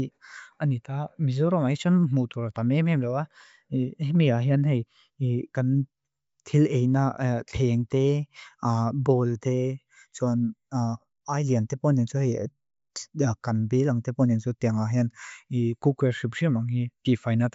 anita. Mizoromai tsan muturata. Meam meam lawa. Hemi a hian hei kan tlhéna tlhéng te, bol te, tsuan ailean te ponen tsú hei kan bilang te ponen tsú tlhéng a hian. I kukwé shibshimang i kifaynata